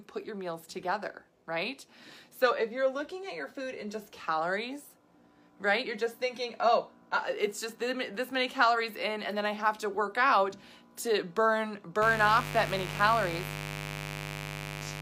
put your meals together, right? So if you're looking at your food in just calories, right, you're just thinking, oh, uh, it's just this many calories in and then I have to work out, to burn burn off that many calories. What?